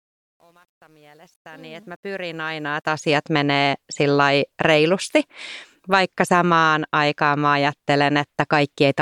omasta mielestäni, mm. että mä pyrin aina, että asiat menee sillä reilusti, vaikka samaan aikaan mä ajattelen, että kaikki ei